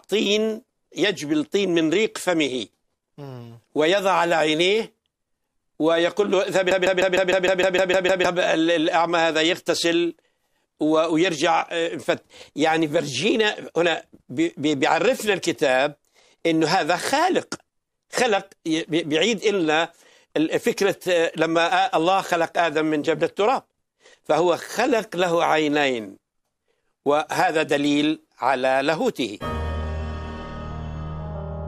طين يجبل الطين من ريق فمه ويضع على عينيه ويقول له اذهب ويذهب الاعمى هذا يغتسل ويرجع آه، يعني فرجينا هنا بيعرفنا الكتاب انه هذا خالق خلق بيعيد إلنا فكرة آه، لما آه، الله خلق آدم من جبل التراب فهو خلق له عينين وهذا دليل على لاهوته